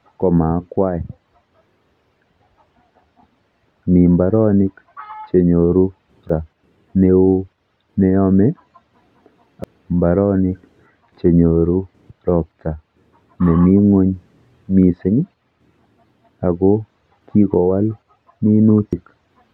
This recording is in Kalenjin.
ko maakwai, mi mbaronik chenyoru neo neyome mbaronik chenyoru ropta nemi ng'uny mising ako kikowal minutik